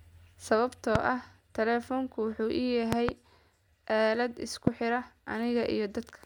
sababtoo ah taleefanku wuxuu ii yahay aalad isku xira aniga iyo dadka